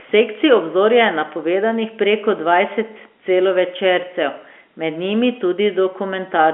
sekciji Obzorja je napovedanih preko dvajset celovečercev, med njimi tudi dokumentarcev.